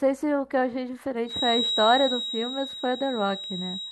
sei se o que eu achei diferente foi a história do filme ou se foi o The Rock, né?